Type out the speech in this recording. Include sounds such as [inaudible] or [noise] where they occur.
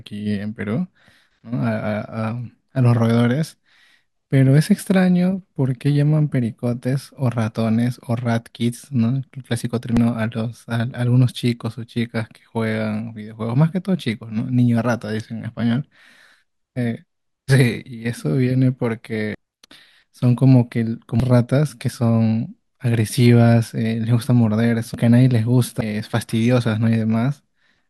aquí en Perú, ¿no? A, a- a- a los roedores. Pero es extraño por qué llaman pericotes o ratones o rat kids, ¿no? El clásico término a los a, a algunos chicos o chicas que juegan videojuegos, más que todo chicos, ¿no? Niño rata dicen en español. Eh, [laughs] sí, y eso viene porque son como que el- como ratas que son agresivas, eh, les gusta morder, son que a nadie les gusta, eh, fastidiosas, ¿no? Y demás